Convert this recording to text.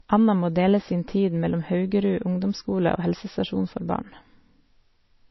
Anna må dele sin tid mellom Haugerud ungdomsskole og helsestasjonen for barn.